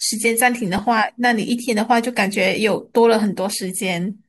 时间暂停的话，那你一天的话就感觉有多了很多时间。